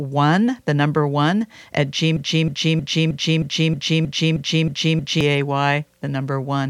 one the number one, at B A Y, the number one,